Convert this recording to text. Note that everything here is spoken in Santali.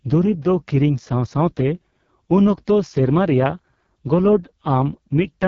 ᱫᱩᱨᱤᱵ ᱫᱚ ᱠᱤᱨᱤᱧ ᱥᱟᱣ ᱥᱟᱣ ᱛᱮ ᱩᱱᱠᱚᱛᱚ ᱥᱮᱨᱢᱟ ᱨᱮᱭᱟᱜ ᱜᱳᱞᱳᱰ ᱟᱢ